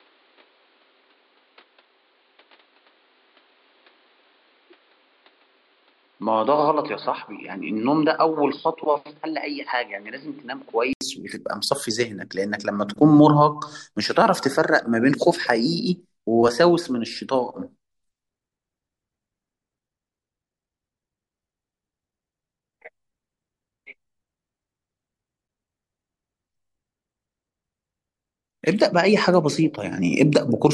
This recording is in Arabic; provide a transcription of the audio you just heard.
ما ده غلط يا صاحبي يعني النوم ده أول خطوة في حل أي حاجة يعني لازم تنام كويس وتبقى مصفي ذهنك لأنك لما تكون مرهق مش هتعرف تفرق ما بين خوف حقيقي ووساوس من الشيطان ابدأ بأي حاجة بسيطة يعني ابدأ بكورس